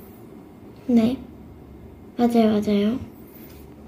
네. 맞아요, 맞아요.